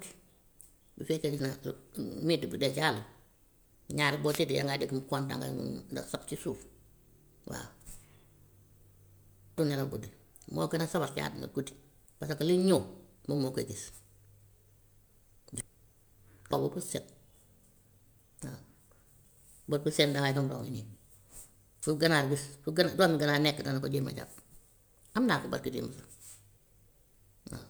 bu fekkee gis na médd bu dee si àll, ñaar boo tëddee dangaa dégg mu kontaan ndax sab ci suuf waa. Du nelaw guddi moo gën a sawar ci àdduna guddi parce que liy ñëw moom moo koy gis xaw ba bët set waa. Bët bu set danay dox ndox mi nii fu ganaar bu, fu ku am ganaar nekk dana ko jéem a jàpp. Am naa ko barki démb waaw.